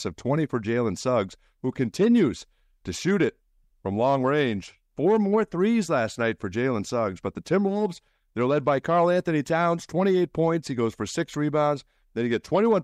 20 for Jalen Suggs, who continues to shoot it from long range. Four more threes last night for Jalen Suggs. But the Timberwolves, they're led by Karl-Anthony Towns, 28 points. He goes for six rebounds. Then you get 21